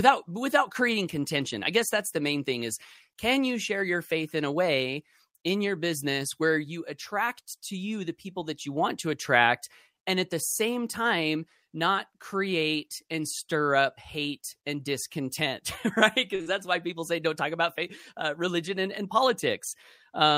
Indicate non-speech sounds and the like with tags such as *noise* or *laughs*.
without without creating contention. I guess that's the main thing: is can you share your faith in a way in your business where you attract to you the people that you want to attract and at the same time not create and stir up hate and discontent *laughs* right because that's why people say don't talk about faith uh, religion and, and politics um,